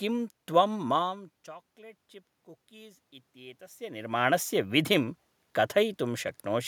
किं त्वं मां चाकलेट् चिप् कुकीज़् इत्येतस्य निर्माणस्य विधिं कथयितुं शक्नोषि?